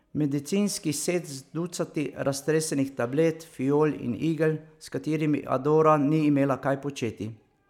Medicinski set z ducati raztresenih tablet, fiol in igel, s katerimi Adora ni imela kaj početi.